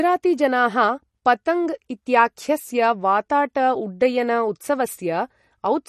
गुजरातीजनाः 'पतङ्ग्' इत्याख्यस्य वाताट उड्डयन उत्सवस्य